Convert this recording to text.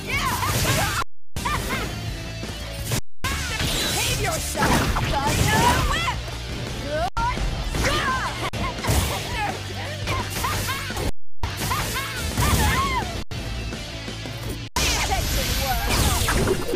Yourself!